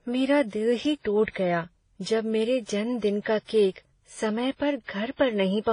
मेरा दिल ही टूट गया जब मेरे जन्मदिन का केक समय पर घर पर नहीं